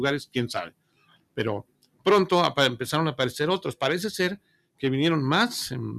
lugares? ¿Quién sabe? Pero pronto empezaron a aparecer otros. Parece ser que vinieron más,